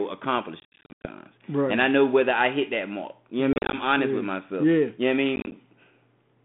accomplishes sometimes, right. and I know whether I hit that mark. You know what yeah, I mean? I'm honest yeah. with myself. Yeah. You know what I mean?